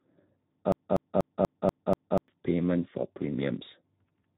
with payment for premiums